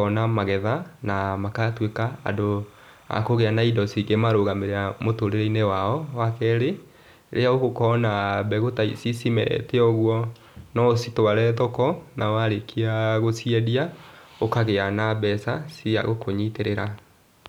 magetha, na makatuĩka andũ a kũgĩa na indo cingĩmarũgamĩrĩra mũtũrĩre-inĩ wao. Wa keerĩ, rĩrĩa, ũgũkorwo na mbegũ ta ici cimerete ũguo, no ũcitware thoko, na warĩkia gũciendia, ũkagĩa na mbeca, cia gũkũnyitĩrĩra.